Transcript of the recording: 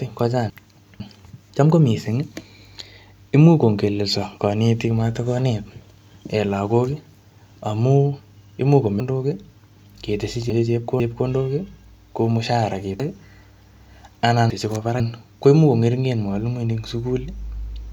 kochang. Cham ko missing, imuch kongelelso kanetik matikonet lagok, amu imuch komeche chepkondok, keteshi chepkondok kou mshahara keteshi koba barak. Anan koimuch kongeringen mwalimunink sukul.